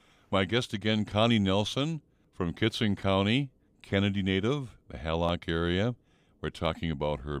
My guest again, Connie Nelson from Kittson County, Kennedy native, the Hallock area. We're talking about her